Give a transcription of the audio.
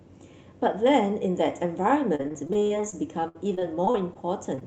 but then in that environment mayors become even more important